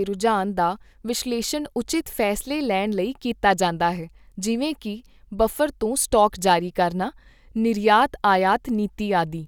ਰੁਝਾਨ ਦਾ ਵਿਸ਼ਲੇਸ਼ਣ ਉਚਿਤ ਫੈਸਲੇ ਲੈਣ ਲਈ ਕੀਤਾ ਜਾਂਦਾ ਹੈ, ਜਿਵੇਂ ਕਿ- ਬਫਰ ਤੋਂ ਸਟਾਕ ਜਾਰੀ ਕਰਨਾ, ਨਿਰਯਾਤ ਆਯਾਤ ਨੀਤੀ ਆਦਿ।